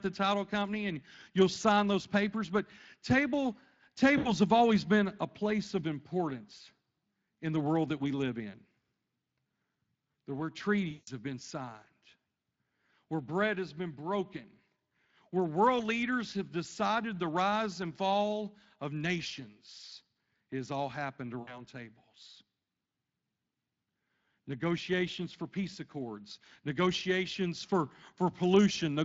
the title company and you'll sign those papers. But table, tables have always been a place of importance in the world that we live in. There where treaties have been signed, where bread has been broken, where world leaders have decided the rise and fall of nations. It has all happened around tables. Negotiations for peace accords, negotiations for, for pollution,